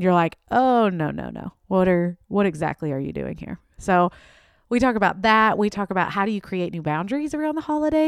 you're like, "Oh, no, no, no. What are what exactly are you doing here?" So, we talk about that. We talk about how do you create new boundaries around the holidays?